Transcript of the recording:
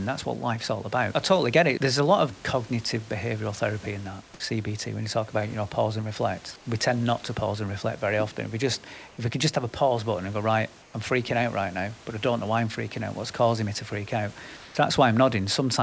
That's what life's all about. I totally get it. There's a lot of cognitive behavioural therapy in that CBT when you talk about you know pause and reflect. We tend not to pause and reflect very often. If we just if we could just have a pause button and go right, I'm freaking out right now, but I don't know why I'm freaking out, what's causing me to freak out. So that's why I'm nodding. Sometimes